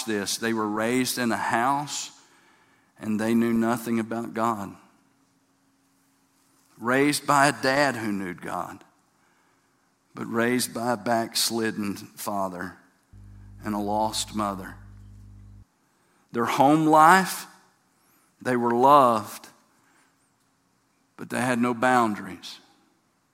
this. They were raised in a house and they knew nothing about God. Raised by a dad who knew God, but raised by a backslidden father and a lost mother. Their home life, they were loved but they had no boundaries.